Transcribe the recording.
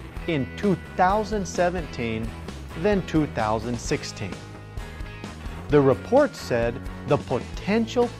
in 2017 than 2016. The report said the potential